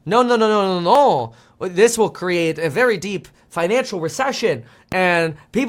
no, no, no, no, no, no. This will create a very deep financial recession, and people